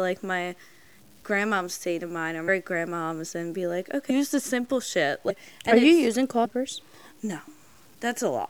like my grandmom's state of mind or my great grandmom's and be like, "Okay, use the simple shit." Like Are you using cloth diapers? No. That's a lot.